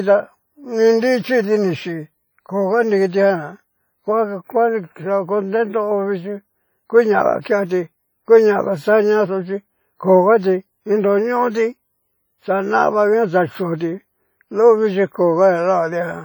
ni nrichiti ni xí koga ni kitijan kua kua xa contento ho vichi nguñaga keati nguñaga xa ñaxó chí kogati ni nruñoti xanava nguan ni xa choti loko vichi koga na lokadiajan